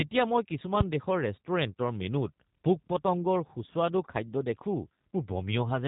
যেতিয়া মই কিছুমান দেশৰ ৰেষ্টুৰেণ্টৰ মেনুত পোক-পতংগৰ সুস্বাদু খাদ্য দেখোঁ, মোৰ বমি অহা